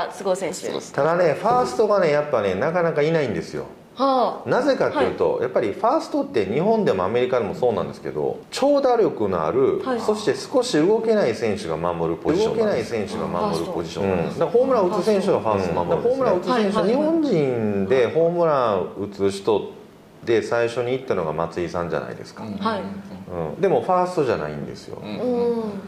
た菅生選手、ね、ただねファーストがねやっぱねなかなかいないんですよはあ、なぜかっていうと、はい、やっぱりファーストって日本でもアメリカでもそうなんですけど長打力のある、はい、そして少し動けない選手が守るポジションなんですよ。ファースト、うん、だからホームラン打つ選手がファースト守るんですね。はいはい、日本人でホームラン打つ人で最初に行ったのが松井さんじゃないですか、はいうん、でもファーストじゃないんですよ。うん、うん